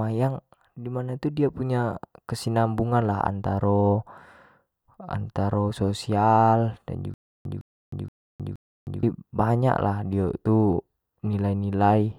yang gimano tu dio punya kesenimbangunan lah antaro social dan jadi banyak lah dio tu nilai- nilai